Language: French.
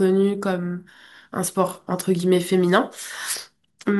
reconnu comme un sport entre guillemets féminin.